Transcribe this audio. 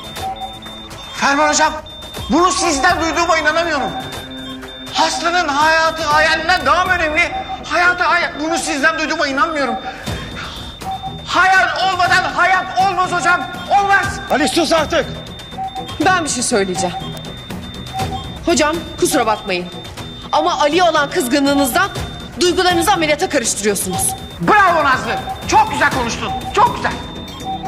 Ferman hocam bunu sizden duyduğuma inanamıyorum. Hastanın hayatı hayalinden daha mı önemli? Hayatı hayal... Bunu sizden duyduğuma inanmıyorum. Hayal olmadan hayat olmaz hocam. Olmaz. Ali sus artık. Ben bir şey söyleyeceğim. Hocam kusura bakmayın. Ama Ali olan kızgınlığınızdan duygularınızı ameliyata karıştırıyorsunuz. Bravo Nazlı. Çok güzel konuştun. Çok güzel.